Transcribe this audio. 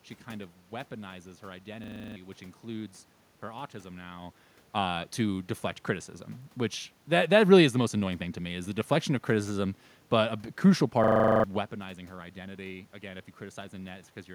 she kind of weaponizes her identity, which includes her autism now, uh, to deflect criticism. Which that that really is the most annoying thing to me is the deflection of criticism. But a crucial part weaponizing her identity. Again, if you criticize Nanette, it's because you're